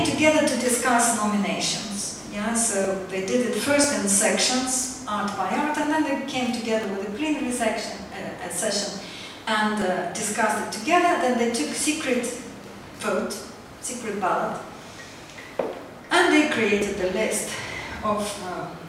together to discuss nominations. Yeah, so they did it first in sections, art by art, and then they came together with a plenary section session and uh, discussed it together. Then they took secret vote, secret ballot, and they created a list of uh,